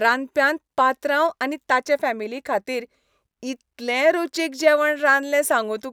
रांदप्यान पात्रांव आनी ताचे फामिलीखातीर इतलें रुचीक जेवण रांदलें सांगूं